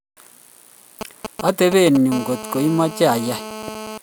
atebe yuu kotko imache ayai